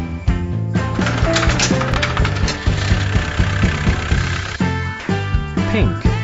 pink.